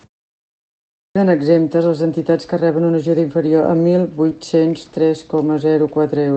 queden exemptes les entitats que reben una ajuda inferior a mil huit-cents tres coma zero quatre